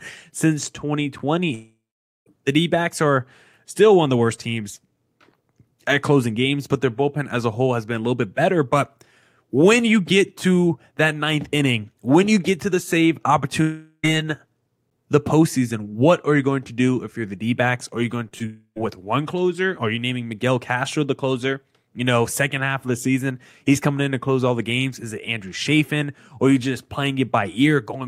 since 2020. the D backs are still one of the worst teams at closing games, but their bullpen as a whole has been a little bit better. But when you get to that ninth inning, when you get to the save opportunity in the postseason, what are you going to do if you're the D backs? Are you going to with one closer? Are you naming Miguel Castro the closer? You know, second half of the season, he's coming in to close all the games. Is it Andrew Chafin? Or you just playing it by ear, going